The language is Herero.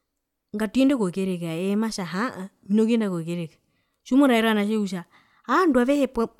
ngatuyende kokereka eye matja aahaa hina kuyenda kokereka tjimoraere ovanatje kutja haaa ovandu avehe po